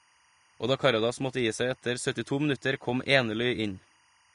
Og da Karadas måtte gi seg etter 72 minutter kom Enerly inn.